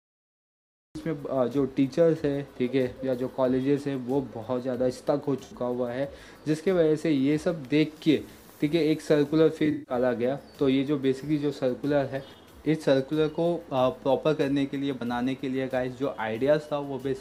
में जो टीचर्स है ठीक है या जो कॉलेजेस है वो बहुत ज़्यादा स्टक हो चुका हुआ है जिसके वजह से ये सब देख के ठीक है एक सर्कुलर फिर निकाला गया तो ये जो बेसिकली जो सर्कुलर है इस सर्कुलर को प्रॉपर करने के लिए बनाने के लिए गाइस जो आइडियाज़ था वो बेसिकली